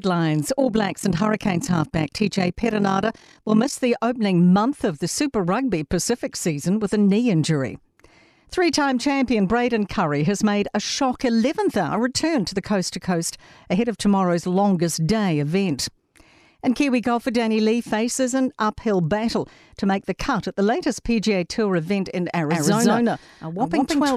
headlines, All Blacks and Hurricanes halfback TJ Perenara will miss the opening month of the Super Rugby Pacific season with a knee injury. Three time champion Braden Currie has made a shock 11th hour return to the coast to coast ahead of tomorrow's longest day event. And Kiwi golfer Danny Lee faces an uphill battle to make the cut at the latest PGA Tour event in Arizona, a whopping 12